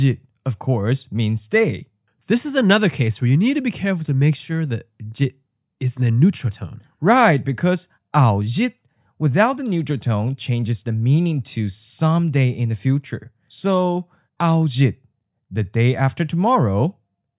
jit, of course, means day. This is another case where you need to be careful to make sure that jit is in the neutral tone. Right, because ao jit without the neutral tone changes the meaning to someday in the future. So ao jit, the day after tomorrow,